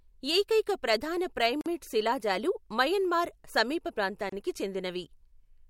ఏకైక ప్రధాన ప్రైమేట్ శిలాజాలు మయన్మార్ సమీప ప్రాంతానికి చెందినవి.